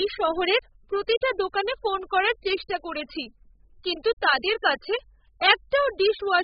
এই শহরের প্রতিটা দোকানে ফোন করার চেষ্টা করেছি, কিন্তু তাদের কাছে একটাও ডিশওয়াশার